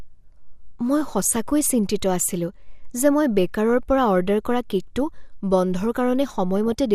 মই সঁচাকৈয়ে চিন্তিত আছিলো যে মই বেকাৰৰ পৰা অৰ্ডাৰ কৰা কে'কটো বন্ধৰ কাৰণে সময়মতে